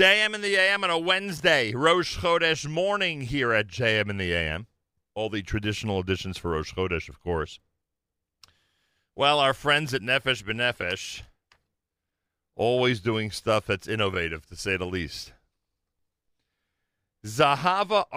JM in the AM on a Wednesday, Rosh Chodesh morning here at JM in the AM. All the traditional editions for Rosh Chodesh, of course. Well, our friends at Nefesh Benefesh, always doing stuff that's innovative, to say the least. Zahava